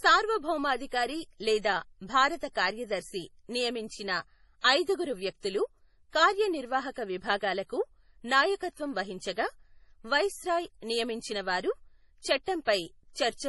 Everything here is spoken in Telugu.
సార్వభౌమాధికారి లేదా భారత కార్యదర్శి నియమించిన ఐదుగురు వ్యక్తులు కార్యనిర్వాహక విభాగాలకు నాయకత్వం వహించగా, వైస్రాయ్ నియమించిన వారు చట్టంపై చర్చలు